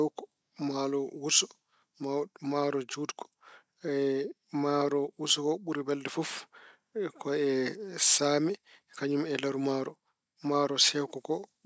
sewko, maaro wuso, maw- maaro juutko. maaro wuso o bɓuri welde fof ko e same, kañum e loru maaro. Maaro sewko ko